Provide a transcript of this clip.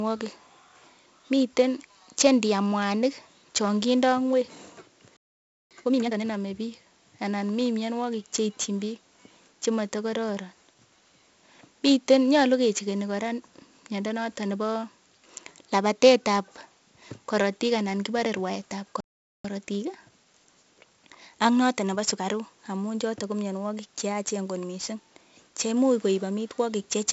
mianwogik, miten che ndiam mwanik chon kindo ng'wek komi miondo ne nome biik anan mi mianwogik ch eityin biik che motokororon. Nyolu kechekeni kora miondo noton nebo labatetab korotik anan kibore rwaetab korotik ak noton nebo sugaruk amun noto ko mianwogik che yachen kot mising. Che imuch koibu amitwogik chechang.